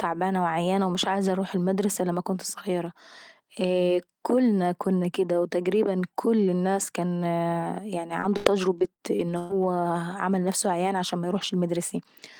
وعيانة ومكنتش عاوزة انروح المدرسة لما كنت اظغيرة. كلنا كنا كديه وتقريبا كل الناس عننده تجربة انه عامل نفسه عيان ومش عاوز ايروح المدرسي.